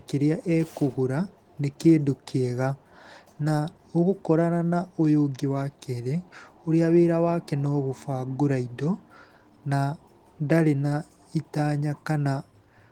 kĩrĩa ekũgũra, nĩ kĩndũ kĩega, na ũgũkorana na ũyũ ũngĩ wa kerĩ ũrĩa wĩra wake no gũbangũra indo na ndarĩ na itanya, kana